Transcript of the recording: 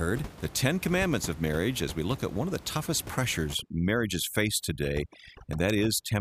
heard. The Ten Commandments of Marriage, as we look at one of the toughest pressures marriages face today, and that is